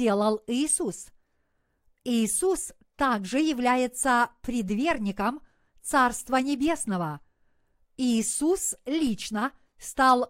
сделал Иисус. Иисус также является предверником Царства Небесного. Иисус лично стал